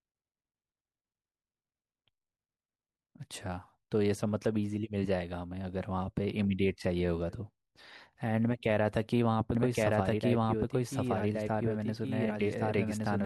अच्छा तो ये सब मतलब इजीली मिल जाएगा हमें अगर वहाँ पे इमीडिएट चाहिए होगा तो एंड मैं कह रहा था कि वहाँ पे कोई सफारी टाइप की होती है कि राजस्थान में मैंने सुना है डे- रेगिस्तान